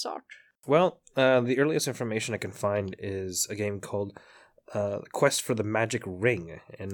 start? Well, uh, the earliest information I can find is a game called uh, Quest for the Magic Ring in